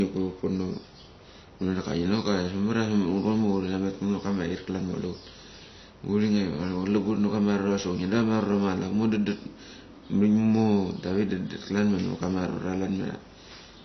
kule huS pono. Kinok ka ambas marmar hunametamana a er huri ngiap, kelep hut namat kama arura achva sochong ngidrama arura.